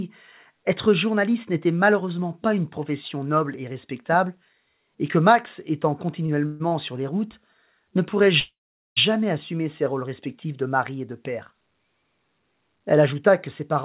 être journaliste n'était malheureusement pas une profession noble et respectable, et que Max, étant continuellement sur les routes, ne pourrait jamais assumer ses rôles respectifs de mari et de père. Elle ajouta que ses parents